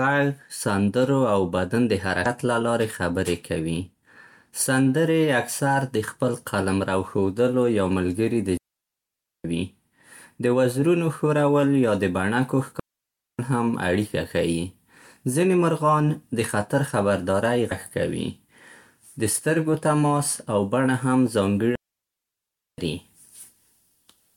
غږ، سندرو، او بدن د حرکت له لارې خبرې کوي. سندرې اکثر د خپل قلمرو ښودلو یا ملګري د وي. د وزرونو ښورول یا د بڼکو ښکاره هم اړیکه ښيي. ځینې مرغان د خطر خبرداری غږ کوي. د سترګو تماس او بڼه هم ځانګړی لري.